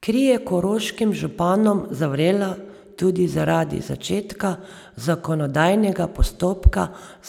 Kri je koroškim županom zavrela tudi zaradi začetka zakonodajnega postopka